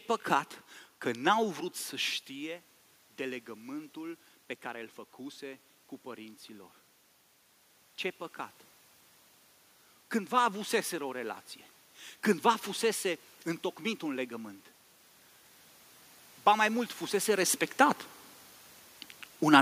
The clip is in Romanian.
păcat că n-au vrut să știe de legământul pe care îl făcuse cu părinții lor. Ce păcat! Cândva avuseseră o relație, cândva fusese întocmit un legământ, ba mai mult fusese respectat un